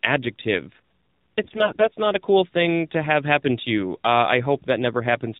adjective. It's not that's not a cool thing to have happen to you. Uh, I hope that never happens